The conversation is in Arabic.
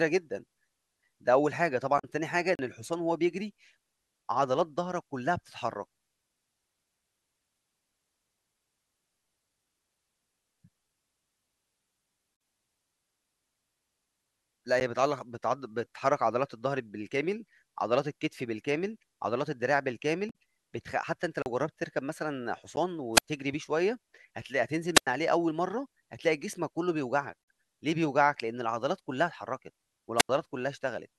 جدا ده اول حاجه طبعا تاني حاجه ان الحصان وهو بيجري عضلات ظهرك كلها بتتحرك لا هي بتعلق بتعض... بتحرك عضلات الظهر بالكامل عضلات الكتف بالكامل عضلات الدراع بالكامل بتخ... حتى انت لو جربت تركب مثلا حصان وتجري بيه شويه هتلاقي هتنزل عليه اول مره هتلاقي جسمك كله بيوجعك ليه بيوجعك لان العضلات كلها اتحركت والعضلات كلها اشتغلت